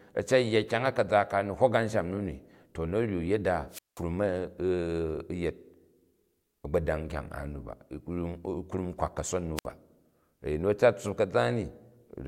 a̱ cat yya kyang a ka̱za, ka ai hok ausham nu ni, to na̱ nyok yada krum u yet a̱gbodang kyang a nu ba krum u kwak kason nu ba. Ayin nu a̱ cat tssup kaza ni